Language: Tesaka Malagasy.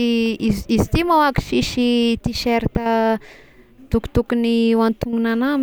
misy izy izy ity manko sisy tiserta tokotogny ho antognona anahy